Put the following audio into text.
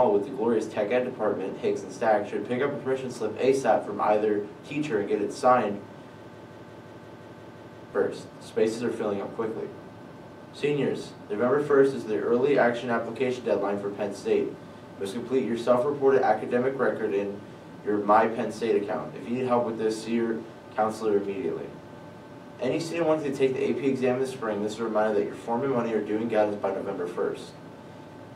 Mall with the glorious Tech Ed Department, Higgs and Stack, should pick up a permission slip ASAP from either teacher and get it signed 31st. Spaces are filling up quickly. Seniors, November 1st is the early action application deadline for Penn State. You must complete your self-reported academic record in your My Penn State account. If you need help with this, see your counselor immediately. Any student wanting to take the AP exam this spring, this is a reminder that your form and money are due in guidance by November 1st.